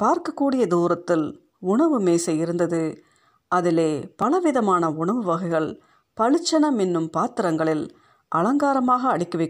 பார்க்கக்கூடிய தூரத்தில் உணவு மேசை இருந்தது அதிலே பலவிதமான உணவு வகைகள் பளிச்சனம் என்னும் பாத்திரங்களில் அலங்காரமாக அடுக்கி